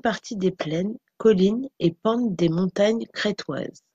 partie des plaines, collines et pentes des montagnes crétoises.